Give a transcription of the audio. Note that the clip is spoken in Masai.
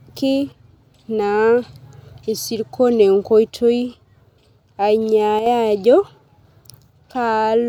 naa irsikon enkoitoi ainyaya ajo kaalo